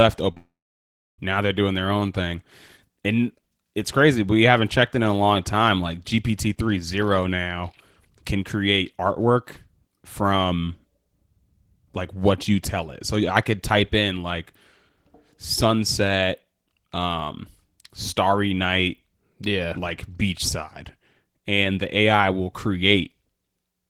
left Now they're doing their own thing, and it's crazy. We haven't checked in in a long time. Like GPT three zero now can create artwork from like what you tell it. So I could type in like sunset, um, starry night, yeah, like beachside, and the AI will create